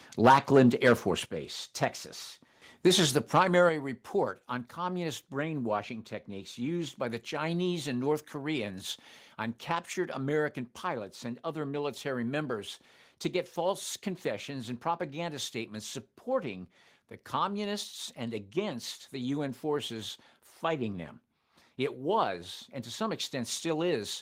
Lackland Air Force Base, Texas. This is the primary report on communist brainwashing techniques used by the Chinese and North Koreans on captured American pilots and other military members to get false confessions and propaganda statements supporting the communists and against the UN forces fighting them. It was, and to some extent still is,